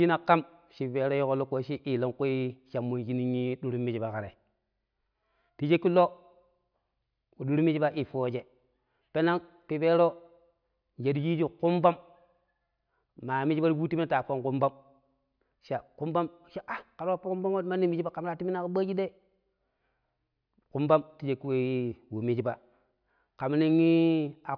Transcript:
Shi pipeero yiiko lokaci elengkui cha mu shinin ndurun misba ka je. Ti shakki lo wu duru misba i, fooje peneng pipeero nshadu shiiju kumbani maa musba ta fuutu mina ta appon kumbam. Cha kumbam a, kera appo kumbam mo misba kam ta wattu minaako baaji dee? kumba ta shakki wee wu misba. Kam nong i